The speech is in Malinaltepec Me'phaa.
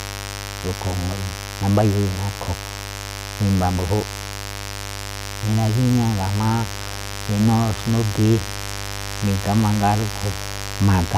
rúꞌkhue̱n juun nambáyúu iná rúꞌkhue̱n. I̱mba̱ mbu̱júꞌ iná gíñá ga̱jma̱á inúu xndúdiiꞌ mi̱ga máꞌ mangaa rúꞌkhue̱n ma̱ga̱a̱n